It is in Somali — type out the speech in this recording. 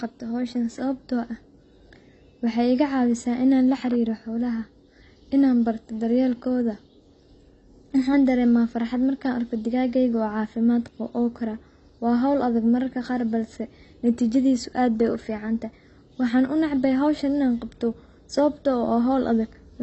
qabto howshaan sababto ah waxaay iga caawisaa inaan laxariiro xolaha, inaan barto daryeelkooda. Waxaan dareemaa farxad markaan arka digaageyga oo caafimaad leh oo kora. Waa howl adag mararka qaar balse natiijadiisa aad bay ufiicantahay. Waxaan unecbehe howshaan inaan qabto sababtoo waa howl adag